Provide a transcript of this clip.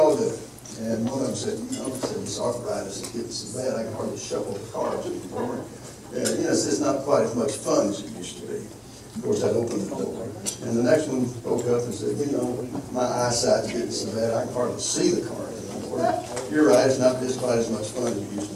y'all doing? And one of them said, you know, said this arthritis is getting so bad, I can hardly shovel the cars anymore. And, yes, it's not quite as much fun as it used to be. Of course, that opened the door. And the next one woke up and said, you know, my eyesight's getting so bad, I can hardly see the cars anymore. You're right, it's not just quite as much fun as it used to